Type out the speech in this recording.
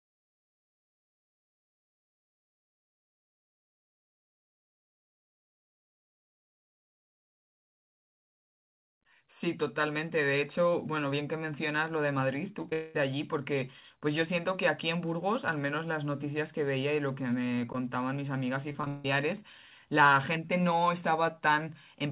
Sí, totalmente. De hecho, bueno, bien que mencionas lo de Madrid, tú que de allí, porque pues yo siento que aquí en Burgos, al menos las noticias que veía y lo que me contaban mis amigas y familiares, la gente no estaba tan